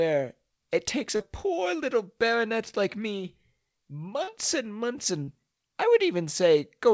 where it takes a poor little baronet like me months and months and I would even say go